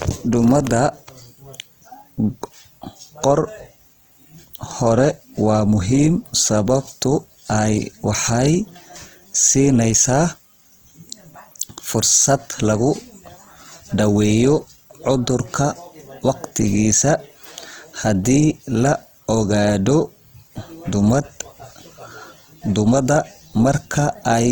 duumada goor hore waa muhiim, sababtoo ah waxay siinaysaa fursad lagu daweeyo cudurka waqtigiisa haddii la ogaado. Duumada marka ay